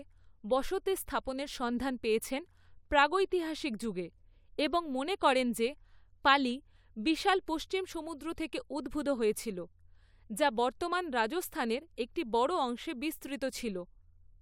বসতি স্থাপনের সন্ধান পেয়েছেন প্রাগৈতিহাসিক যুগে এবং মনে করেন যে পালি বিশাল পশ্চিম সমুদ্র থেকে উদ্ভূত হয়েছিল, যা বর্তমান রাজস্থানের একটি বড় অংশে বিস্তৃত ছিল।